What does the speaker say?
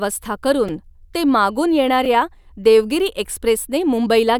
व्यवस्था करून ते मागून येणाऱ्या देवगिरी एक्स्प्रेसने मुंबईला